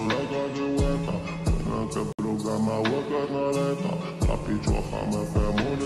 لقى جواتها وانا كبرو كما وقعنا ريطة لابي جوخة ما فهمونش